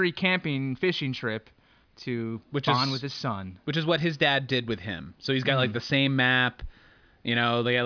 camping fishing trip to which bond is, with his son, which is what his dad did with him. So he's got mm-hmm. like the same map. You know, they got